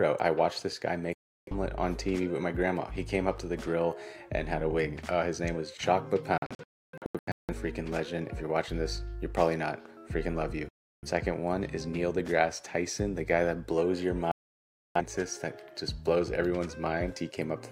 I watched this guy make omelet on TV with my grandma. He came up to the grill and had a wing. Uh, his name was Jacques Pepin. Jacques Pepin's the freaking legend. If you're watching this, you're probably not freaking love you. Second one is Neil deGrasse Tyson, the guy that blows your mind, scientist that just blows everyone's mind. He came up to